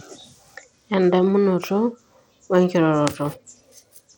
Endamunoto, wengiroroto.